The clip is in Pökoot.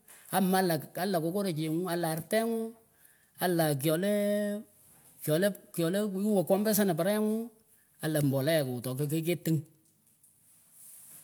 ama aalan alenyih kokorochenguh artenguh aalan kyoleh kyoleh kyoleh iweh kondeshanah parenguh ala mboleyakuh toh kekitengoh